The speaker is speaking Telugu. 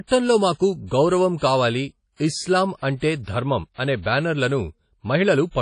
చట్టంలో మాకు గౌరవం కావాలి', 'ఇస్లాం అంటే ధర్మం' అనే బ్యానర్లను మహిళలు